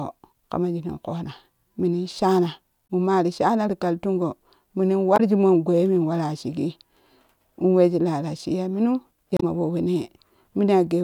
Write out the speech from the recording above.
ƙoo kama shuunin ƙona minin shana man mari shana ti kaltungo munun warshir mongbaiye mun wara shigii in we shi lai rashi ya manu ɗuma wo wene munuya ge